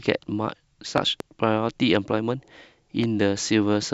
get such as priority employment in the civil